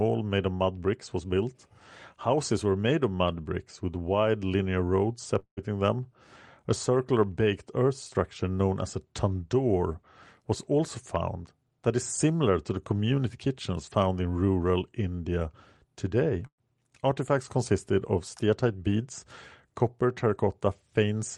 wall made of mud bricks was built. Houses were made of mud bricks with wide linear roads separating them. A circular baked earth structure known as a tandoor was also found that is similar to the community kitchens found in rural India today. Artifacts consisted of steatite beads, copper, terracotta, faience,